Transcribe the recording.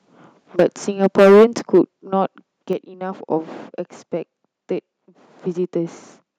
but Singaporeans could not get enough of unexpected visitors